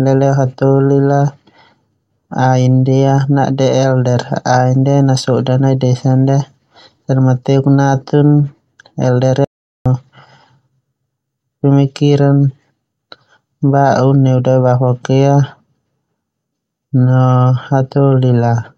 hataholi. Ai ndia nade Elder, ai ndia nasoda nai desa anana eaa teuk natun. Elder pemikiran ba'u neu daebafok ia no hataholi la tehu